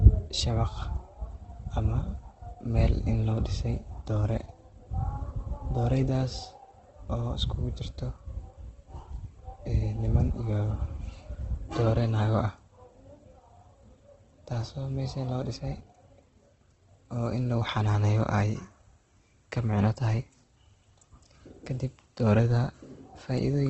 shawaq meel loo dhisay dooro, dooraydas oo isagu jirto doray nago iyo kuwo niman ah taso mesha tagaan oo ini lagu hananeyo kadib doreyda faidoyin